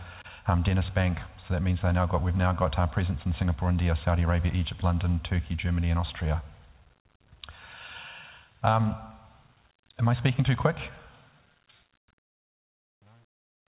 um, DenizBank, so that means they now got, we've now got our presence in Singapore, India, Saudi Arabia, Egypt, London, Turkey, Germany, and Austria. Um, am I speaking too quick? No?